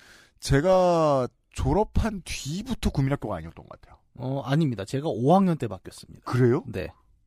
제가 졸업한 뒤부터 국민학교가 아니었던 것 같아요. 어 아닙니다. 제가 5학년 때 바뀌었습니다. 그래요? 네.